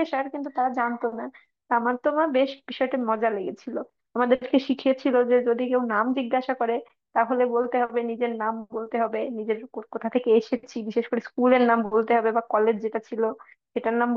fresher কিন্তু তারা জানতো না আমার তো মা বেশ বিষয়টা মজা লেগেছিল আমাদেরকে শিখিয়েছিল যে যদি কেউ নাম জিজ্ঞাসা করে তাহলে বলতে হবে নিজের নাম বলতে হবে নিজের কো- কোথা থেকে এসেছি বিশেষ করে স্কুলের নাম বলতে হবে বা কলেজ যেটা ছিল সেটার নাম